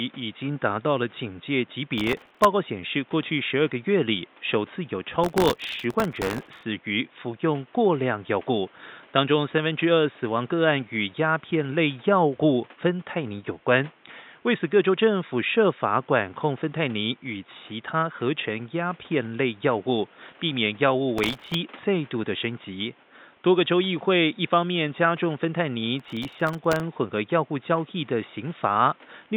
已经达到了警戒级别。报告显示，过去十二个月里，首次有超过十万人死于服用过量药物，当中三分之二死亡个案与鸦片类药物芬太尼有关。为此，各州政府设法管控芬太尼与其他合成鸦片类药物，避免药物危机再度的升级。多个州议会一方面加重芬太尼及相关混合药物交易的刑罚，另